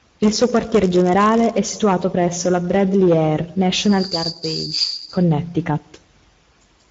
Il suo quartier generale è situato presso la Bradley Air National Guard Base, Connecticut.